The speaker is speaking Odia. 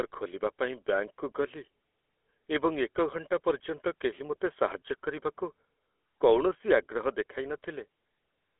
ଖୋଲିବା ପାଇଁ ବ୍ୟାଙ୍କକୁ ଗଲି ଏବଂ ଏକ ଘଣ୍ଟା ପର୍ଯ୍ୟନ୍ତ କେହି ମୋତେ ସାହାଯ୍ୟ କରିବାକୁ କୌଣସି ଆଗ୍ରହ ଦେଖାଇନଥିଲେ,